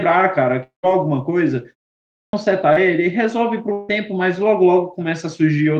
quebrar, cara, quebrou alguma coisa, você consertar ele e resolve por tempo, mas logo, logo começa a surgir